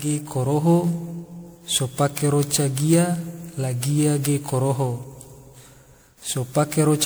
ge koroho, so pake roca gia la gia ge koroho, so pake roca